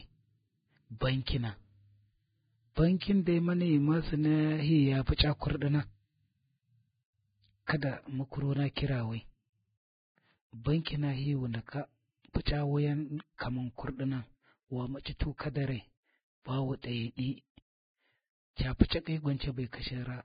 Bankina bankin dai mani ghi ma Siniya hi ghi ya puc’a kurɗina kada makuruna kira wi, Bankina hi wu ndaka Puc’a wuyani kaman ƙurdina wa muc'i tu kadarai, ba wu t’ayi ɗi, ca Puc’akhi gwan ca be kashin raa,